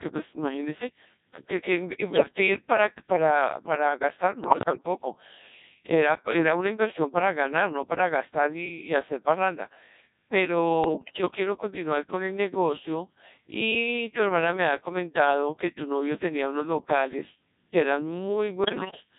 pues imagínense. Que, que- que in- invertir para, para, para gastar, no, tampoco. Era, era una inversión para ganar, no para gastar y y hacer parranda. pero yo quiero continuar con el negocio y tu hermana me ha comentado que tu novio tenía unos locales que eran muy buenos